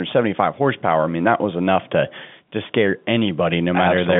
375 horsepower, I mean, that was enough to, to scare anybody, no matter